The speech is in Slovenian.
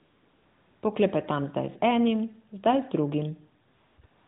Poklepetam zdaj z enim, zdaj z drugim.